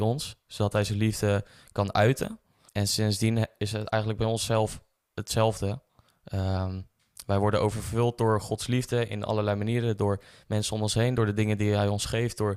ons, zodat hij zijn liefde kan uiten. En sindsdien is het eigenlijk bij onszelf hetzelfde. Ehm, wij worden overvuld door Gods liefde in allerlei manieren. Door mensen om ons heen, door de dingen die Hij ons geeft, door